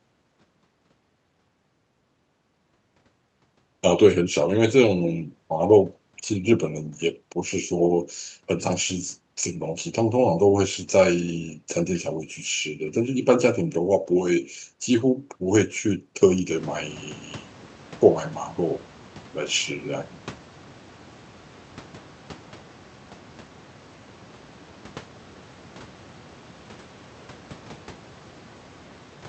啊，对，很少，因为这种麻肉，其实日本人也不是说很常吃这种东西，他们通常都会是在餐厅才会去吃的，但是一般家庭的话，不会，几乎不会去特意的买购买麻肉来吃这样。